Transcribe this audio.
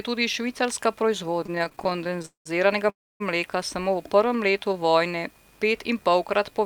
tudi švicarska proizvodnja kondenziranega mleka samo v prvem letu vojne petinpolkrat